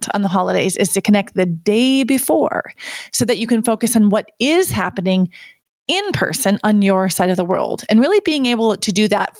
on the holidays is to connect the day before so that you can focus on what is happening in person on your side of the world and really being able to do that